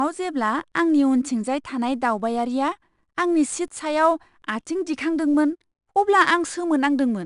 जेब्ला आंनि उनथिंजाय थानाय दावबायारिया आंनि सिट सायाव आथिं दिखांदोंमोन, अब्ला आं सोमोनांदोंमोन!